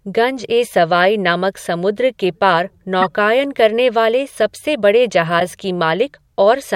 गंज ए सवाई नामक समुद्र के पार नौकायन करने वाले सबसे बड़े जहाज़ की मालिक और